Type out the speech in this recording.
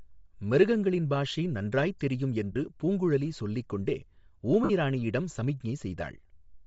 மிருகங்களின் பாஷை நன்றாய்த் தெரியும் என்று பூங்குழலி சொல்லிக் கொண்டே ஊமை ராணியிடம் சமிக்ஞை செய்தாள்.